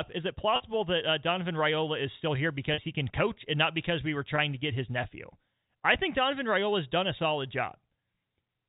is it plausible that uh, Donovan Raiola is still here because he can coach and not because we were trying to get his nephew? I think Donovan Raiola's done a solid job.